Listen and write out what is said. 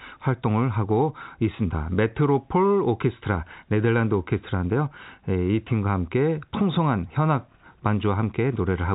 활동을 하고 있습니다. 메트로폴 오케스트라, 네덜란드 오케스트라인데요. 에, 예, 이 팀과 함께 풍성한 현악 반주와 함께 노래를